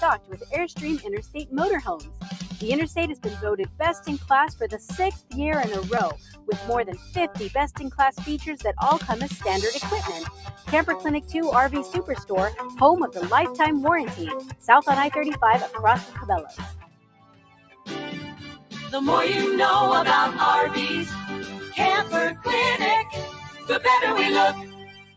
stocked with Airstream Interstate motorhomes. The Interstate has been voted best in class for the sixth year in a row, with more than 50 best in class features that all come as standard equipment. Camper Clinic 2 RV Superstore, home of the lifetime warranty, south on I 35 across from Cabela's. The more you know about RVs, Camper Clinic, the better we look.